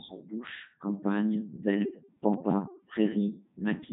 sont bush, campagne, veld, pampa, prairie, maquis,